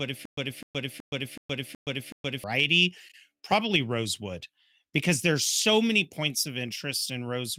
But variety, probably Rosewood, because there's so many points of interest in Rosewood,